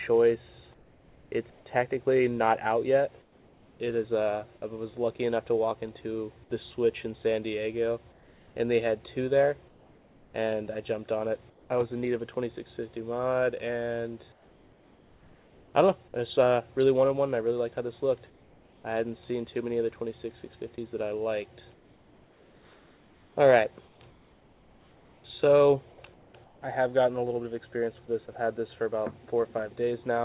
choice. It's technically not out yet. It is. Uh, I was lucky enough to walk into the Switch in San Diego, and they had two there, and I jumped on it. I was in need of a 2650 mod, and I don't know. I just uh, really wanted one, and I really liked how this looked. I hadn't seen too many of the 650s that I liked. Alright, so I have gotten a little bit of experience with this. I've had this for about four or five days now.